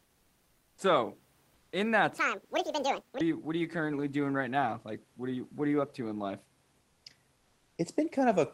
So, in that time, what have you been doing? What do you What are you currently doing right now? Like, what are you What are you up to in life? It's been kind of a